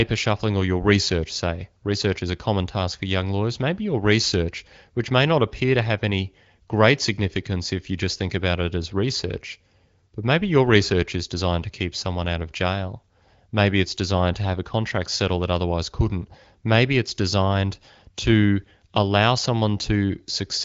shuffling or your research, say. Research is a common task for young lawyers. Maybe your research, which may not appear to have any great significance if you just think about it as research, but maybe your research is designed to keep someone out of jail. Maybe it's designed to have a contract settle that otherwise couldn't. Maybe it's designed to allow someone to succeed